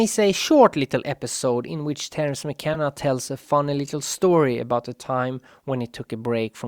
is a short little episode in which Terence McKenna tells a funny little story about the time when he took a break from